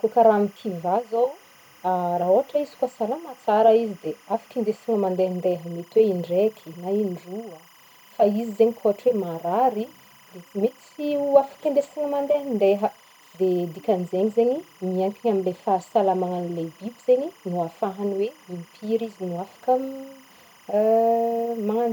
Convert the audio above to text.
ko karaha amin'ny kivà zao raha ohatra izy kô salama tsara izy dia afaka hindesina mandehandeha dia mety hoe indraiky na indroa, fa izy zegny ohatra koa hoe marary mety tsy ho afaka hindesina mandehandeha dia dikan'zegny zegny miankina amin'ilay fahasalamagnan'ilay biby zegny no ahafahany hoe impiry izy no afaka magnagno